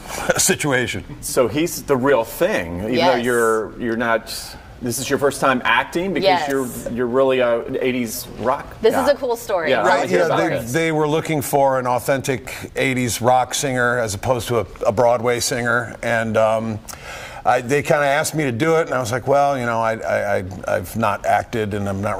situation. So he's the real thing, even yes. though you're you're not this is your first time acting because yes. you're you're really a 80s rock. This is a cool story. Yeah, right. yeah they, they, were looking for an authentic 80s rock singer as opposed to a, a Broadway singer, and um, I, they kind of asked me to do it, and I was like, well, you know, I, have not acted, and I'm not